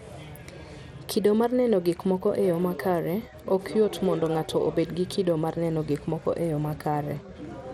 Kido mar neno gik moko e yo makare: Ok yot mondo ng'ato obed gi kido mar neno gik moko e yo makare.